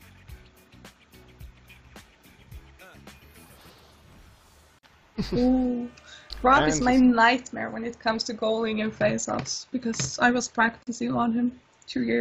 Ooh. Rob is my nightmare when it comes to goaling in faceoffs because I was practicing on him two years